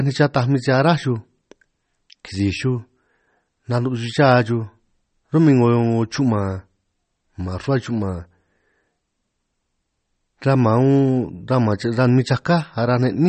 'hiaj nej chataj si aráj xuj, kisij chuj nanun' xuj si cha xuj ru'min 'ngo chu'man man rruhua chu'man, sa man unn sa man riñan numin chakáj ara nej 'nín